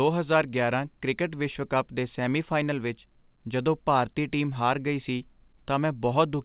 ਦੋ ਹਜ਼ਾਰ ਗਿਆਰਾਂ ਕ੍ਰਿਕਟ ਵਿਸ਼ਵ ਕੱਪ ਦੇ ਸੈਮੀਫਾਈਨਲ ਵਿੱਚ ਜਦੋਂ ਭਾਰਤੀ ਟੀਮ ਹਾਰ ਗਈ ਸੀ ਤਾਂ ਮੈਂ ਬਹੁਤ ਦੁਖੀ